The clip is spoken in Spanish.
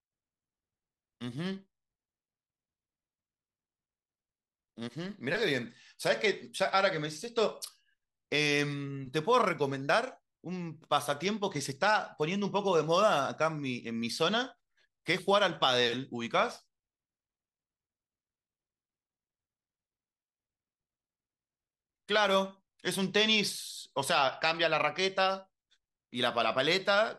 uh -huh, uh -huh. Mirá qué bien. ¿Sabes qué? Ya, ahora que me dices esto, eh, ¿te puedo recomendar un pasatiempo que se está poniendo un poco de moda acá en mi, en mi zona? Que es jugar al pádel, ¿ubicás? Claro, es un tenis, o sea, cambia la raqueta, y la, la paleta,